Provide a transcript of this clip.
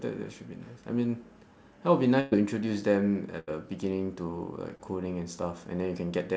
that that should be nice I mean how it would be nice to get them introduce them at the beginning to like coding and stuff and then you can get